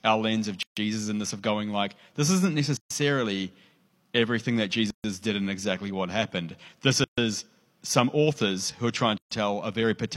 our lens of jesus in this of going like this isn't necessarily everything that jesus did and exactly what happened this is some authors who are trying to tell a very